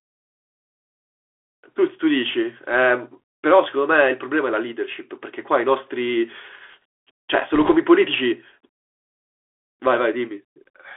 tu, tu dici, eh, però secondo me il problema è la leadership, perché qua i nostri, cioè sono come i politici, Vai, vai, dimmi.